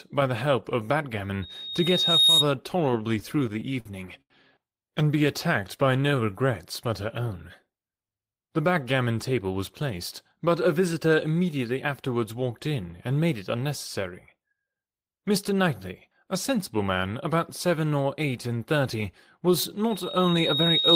by the help of backgammon, to get her father tolerably through the evening and be attacked by no regrets but her own. The backgammon table was placed, but a visitor immediately afterwards walked in and made it unnecessary. Mr. Knightley, a sensible man, about seven or eight and thirty, was not only a very old and